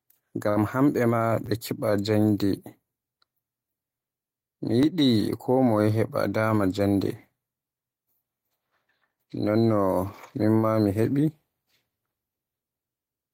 ngam hamɓe ma keɓa jaande. min mi yiɗi konmoye heɓa dama jannde nonno min ma mi hwɓi